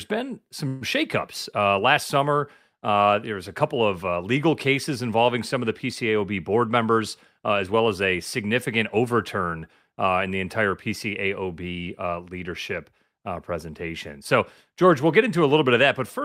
been some shakeups. last summer, uh, there was a couple of uh, legal cases involving some of the PCAOB board members, uh, as well as a significant overturn uh, in the entire PCAOB uh, leadership uh, presentation. So, George, we'll get into a little bit of that. But first,